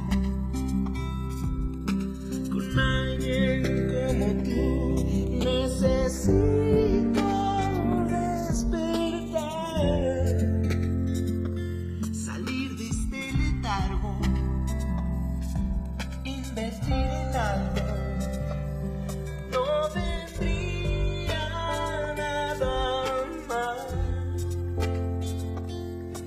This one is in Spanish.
algo no vendría nada más.